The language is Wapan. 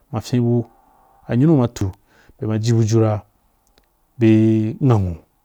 kuma fyen bu ayunu ma tu kuma ji buju ra be nghannwo